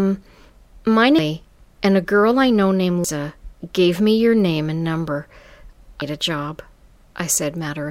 my name's Molly, and a girl I know named Liza gave me your name and number. I need a job, I said matter